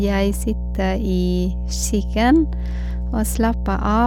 jeg sitte i skyggen og slappe av.